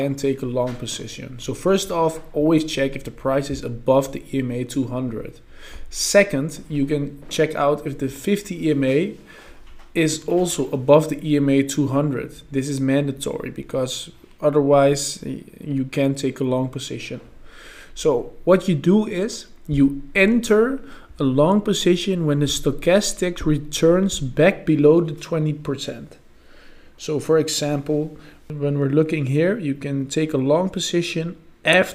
can take a long position. So first off, always check if the price is above the EMA 200. Second, you can check out if the 50 EMA is also above the EMA 200. This is mandatory because otherwise you can take a long position. So what you do is you enter a long position when the stochastic returns back below the 20%. So for example, when we're looking here, you can take a long position after